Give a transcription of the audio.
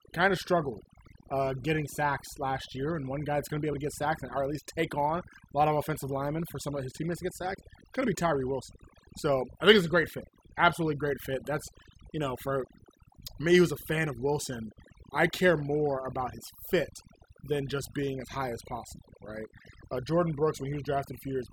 kind of struggled uh, getting sacks last year, and one guy that's going to be able to get sacks and or at least take on a lot of offensive linemen for some of his teammates to get sacks, it's going to be Tyree Wilson. So I think it's a great fit, absolutely great fit. That's you know for me who's a fan of Wilson, I care more about his fit than just being as high as possible, right? Uh, Jordyn Brooks when he was drafted a few years